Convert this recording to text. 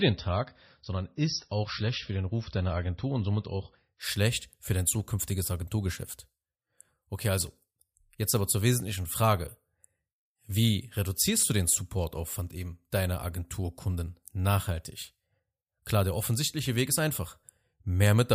den Tag, sondern ist auch schlecht für den Ruf deiner Agentur und somit auch schlecht für dein zukünftiges Agenturgeschäft. Okay, also, jetzt aber zur wesentlichen Frage. Wie reduzierst du den Supportaufwand eben deiner Agenturkunden nachhaltig? Klar, der offensichtliche Weg ist einfach. Mehr